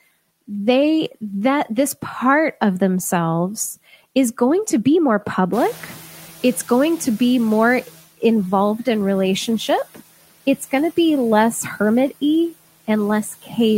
they that this part of themselves is going to be more public. It's going to be more involved in relationship. It's going to be less hermity and less cave